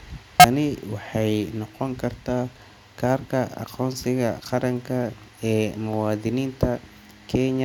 Tani waxay noqon kartaa kaarka aqoonsiga qaranka ee muwaadiniinta Kenya